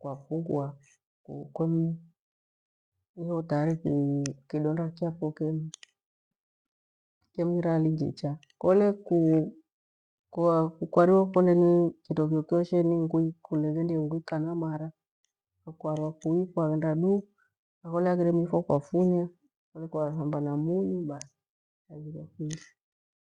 kwa nighua kwem iho tayari kidonda kyafo kumighiru hali njicha kole kukukwaliwa na kindo kyokyoshe kole ni ngori kulighendie nguri kana mara kwaglenda kole ghaghire inifwa kwafunya kole kwa thamba na munyu bathi.